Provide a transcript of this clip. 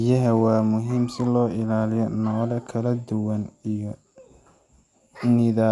Biyaha waa muhiim si loo ilaaliyo noole kala duwan iyo